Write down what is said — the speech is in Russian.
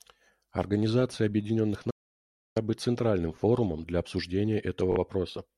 Организация Объединенных быть центральным форумом для обсуждения этого вопроса.